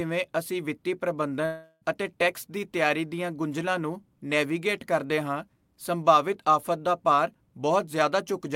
ਜਿਵੇਂ ਅਸੀਂ ਵਿੱਤੀ ਪ੍ਰਬੰਧਨ ਅਤੇ ਟੈਕਸ ਦੀ ਤਿਆਰੀ ਦੀਆਂ ਗੁੰਝਲਾਂ ਨੂੰ ਨੇਵੀਗੇਟ ਕਰਦੇ ਹਾਂ, ਸੰਭਾਵਿਤ ਆਫ਼਼ਤ ਦਾ ਭਾਰ ਬਹੁਤ ਜ਼ਿਆਦਾ ਝੁਕ